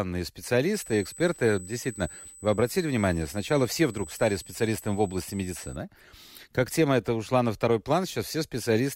диванные специалисты, эксперты. Действительно, вы обратили внимание, сначала все вдруг стали специалистами в области медицины. Как тема это ушла на второй план, сейчас все специалисты